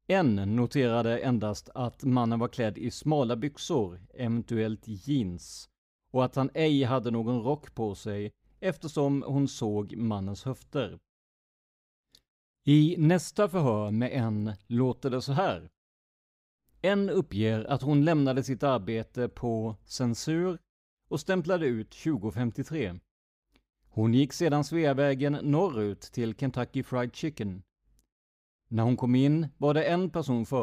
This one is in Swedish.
En noterade endast att mannen var klädd i smala byxor, eventuellt jeans, och att han ej hade någon rock på sig eftersom hon såg mannens höfter. I nästa förhör med en låter det så här. En uppger att hon lämnade sitt arbete på censur och stämplade ut 2053. Hon gick sedan Sveavägen norrut till Kentucky Fried Chicken. När hon kom in var det en person